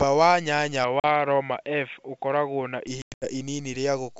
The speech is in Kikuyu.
wa nyanya wa Roma F ũkoragũo na ihinda inini rĩa